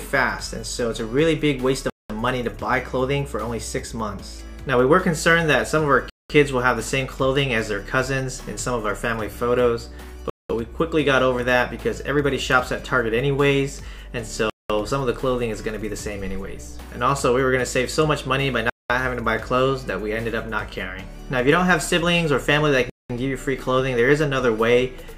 fast, and so it's a really big waste of money to buy clothing for only six months. Now we were concerned that some of our kids will have the same clothing as their cousins in some of our family photos, but we quickly got over that because everybody shops at Target anyways, and so some of the clothing is gonna be the same anyways. And also we were gonna save so much money by not having to buy clothes that we ended up not caring. Now if you don't have siblings or family that can give you free clothing, there is another way